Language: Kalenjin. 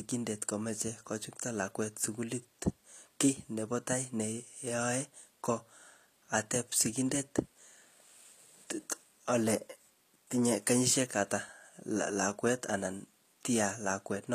sigindet komeche kochukto lakwet sukulit, kiy nebo tai ne ayae ko ateb sigindet ale tinye kenyishek ata lakwet, anan tia lakwet